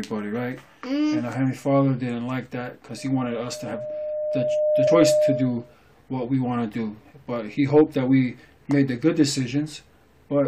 everybody, right? Mm. And our Heavenly Father didn't like that because he wanted us to have the, the choice to do what we want to do. But he hoped that we made the good decisions, but